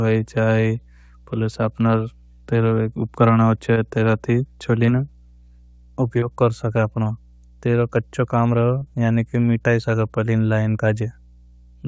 है चाई पहले सापनर तेरे। एक उपकराणा अच्छे है तेरे ती चूलीना उपयोक कर सके। अपनों कच्च काम रहा है यानि कि मिटाई सके पलिन लायन। काज़े